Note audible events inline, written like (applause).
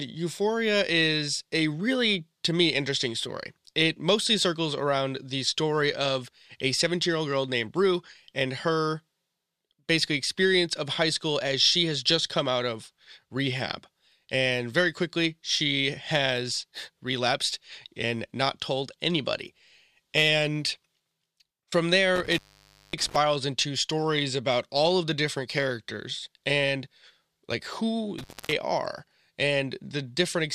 Euphoria is a really, to me, interesting story. It mostly circles around the story of a 17 year old girl named Rue and her basically experience of high school as she has just come out of rehab. And very quickly, she has (laughs) relapsed and not told anybody. And from there, spirals into stories about all of the different characters and like who are and the different